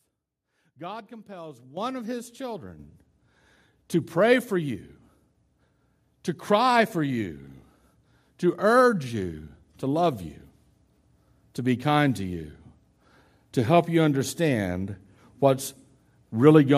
God compels one of His children to pray for you, to cry for you, to urge you, to love you, to be kind to you to help you understand what's really